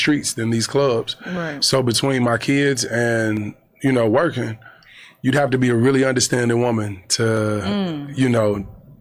streets, than these clubs. Right. So between my kids and, you know, working, you'd have to be a really understanding woman to, mm. you know,